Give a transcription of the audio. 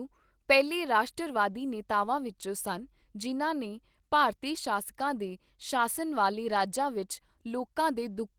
ਪਹਿਲੇ ਰਾਸ਼ਟਰਵਾਦੀ ਨੇਤਾਵਾਂ ਵਿੱਚੋਂ ਸਨ ਜਿਨ੍ਹਾਂ ਨੇ ਭਾਰਤੀ ਸ਼ਾਸਕਾਂ ਦੇ ਸ਼ਾਸਨ ਵਾਲੇ ਰਾਜਾਂ ਵਿੱਚ ਲੋਕਾਂ ਦੇ ਦੁੱਖਾਂ